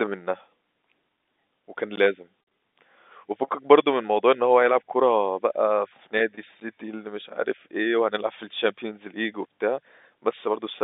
منها وكان لازم وفكك برضو من موضوع ان هو هيلعب كرة بقى في نادي السيتي اللي مش عارف ايه وهنلعب في الشامبيونز ليج وبتاع بس برضو